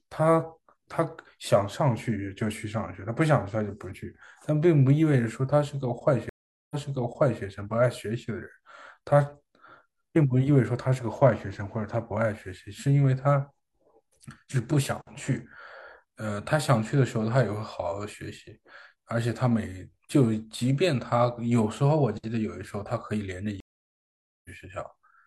他他想上去就去上学，他不想上就不去，但并不意味着说他是个坏学生、不爱学习的人，他并不意味着说他是个坏学生或者他不爱学习，是因为他呃他想去的时候他也会好好学习，而且他每就即便他有时候我记得有的时候他可以连着一学校，